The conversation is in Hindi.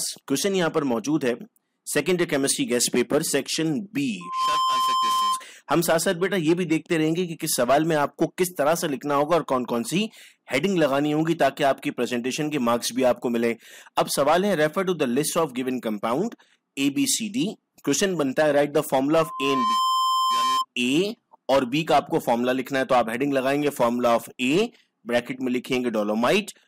पास क्वेश्चन यहाँ पर मौजूद है second year chemistry guess paper section B short answer question हम साथ साथ बेटा ये भी देखते रहेंगे कि किस सवाल में आपको किस तरह से लिखना होगा और कौन कौन सी हेडिंग लगानी होगी ताकि आपकी प्रेजेंटेशन के मार्क्स भी आपको मिले अब सवाल है refer to the list of given compound A B C D question बनता है write the formula of A and B यानी ए और बी का आपको फॉर्मुला लिखना है तो आप हेडिंग लगाएंगे फॉर्मुला ऑफ ए ब्रैकेट में लिखेंगे डोलोमाइट